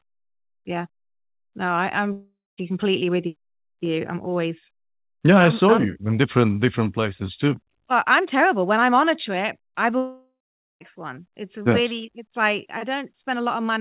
Yeah. No, I, am actually completely with you. I'm always. Yeah, i saw I'm, you in different different places too. Well, I'm terrible. When I'm on a trip, I've next one. It's yes. really, it's like I don't spend a lot of money